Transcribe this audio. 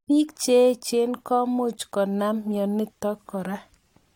Piik che echen komuch konam mianotok kora.